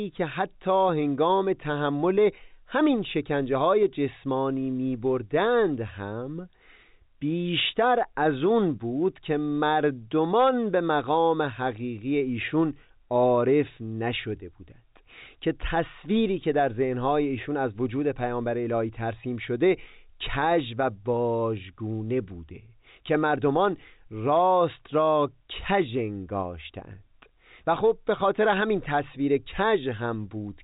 که حتی هنگام تحمل همین شکنجه های جسمانی میبردند هم بیشتر از اون بود که مردمان به مقام حقیقی ایشون عارف نشده بودند که تصویری که در ذهنهای ایشون از وجود پیامبر الهی ترسیم شده کج و باژگونه بوده که مردمان راست را کژ انگاشتند و خب به خاطر همین تصویر کژ هم بود